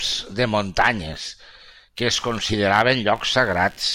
de muntanyes, que es consideraven llocs sagrats.